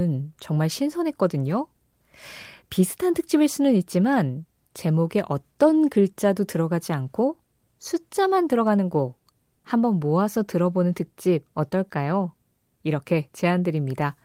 정말 신선했거든요. 비슷한 특집일 수는 있지만 제목에 어떤 글자도 들어가지 않고 숫자만 들어가는 곡 한번 모아서 들어보는 특집 어떨까요? 이렇게 제안드립니다.